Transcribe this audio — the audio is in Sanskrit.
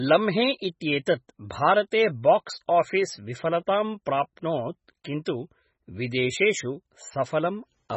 लम्हे इत्येतत् भारते बाक्स् आफिस् विफलतां प्राप्नोत् किन्तु विदेशेषु सफलम्